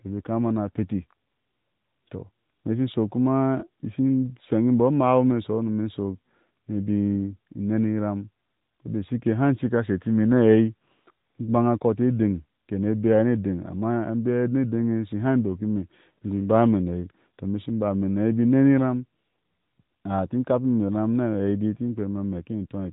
Kebe e kami ni a peti tɔ ime shi shɔk kuma tiŋ hweɔ imɔɔ a maai ime i shɔuho no, ime imbai ineni iram. koda shike, in haŋe cika e shetime na aei ibaŋa kɔti edéŋ ke ne bea ni edéŋ amma, me be ni edeŋe, ishi haŋi i dokime in gui imbaa me ni aɛi tɔ ime ishi imbaa me ni aɛi, ibai neni iram, atin kapei mie iram, amɛk eintó